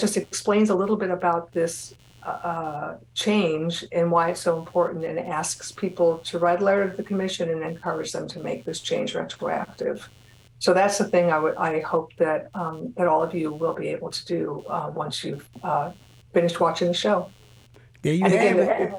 just explains a little bit about this uh, uh, change and why it's so important and asks people to write a letter to the commission and encourage them to make this change retroactive. So that's the thing I, I hope that, um, that all of you will be able to do uh, once you've uh, finished watching the show. There you and have again, it.